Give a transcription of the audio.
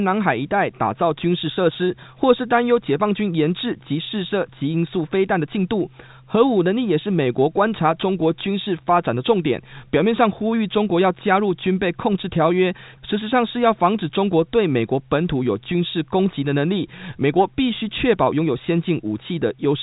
南海一带打造军事设施，或是担忧解放军研制及试射极音速飞弹的进度，核武能力也是美国观察中国军事发展的重点。表面上呼吁中国要加入军备控制条约，事实上是要防止中国对美国本土有军事攻击的能力。美国必须确保拥有先进武器的优势